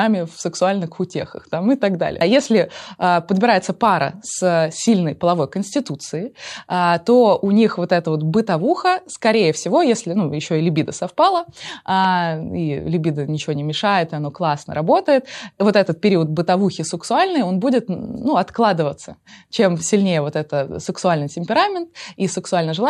нами в сексуальных утехах там, и так далее. А если подбирается пара с сильной половой конституцией, то у них вот эта вот бытовуха, скорее всего, если, ну, еще и либидо совпало и либидо ничего не мешает, оно классно работает, вот этот период бытовухи сексуальной, он будет, ну, откладываться. Чем сильнее вот эта сексуальная темперамент и сексуальное